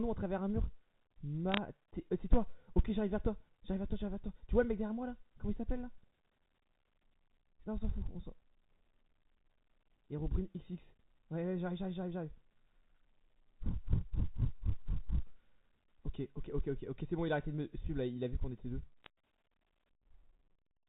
nom à travers un mur. Maté... euh, C'est toi Ok, j'arrive vers toi. J'arrive vers toi, j'arrive vers toi. Tu vois le mec derrière moi là Comment il s'appelle là Non, on s'en fout, on s'en... Herobrine XX. Ouais, ouais, j'arrive, j'arrive, j'arrive, j'arrive. Ok, ok, ok, ok, ok, c'est bon, il a arrêté de me suivre là, il a vu qu'on était deux.